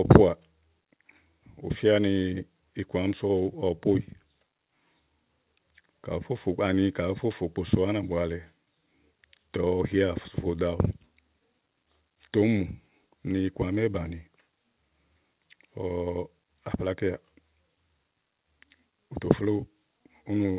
ɔwɔ poà, ù fía ni iku àá sú ɔwɔ poéyi ka ùú fò fo ka ùú fò fòokposo ánàbua lèe tè ɔwɔ hià sò fò dò awu tè uni mù ni iku àámi éè bàni ɔwɔ àplákià ù tò flówu úni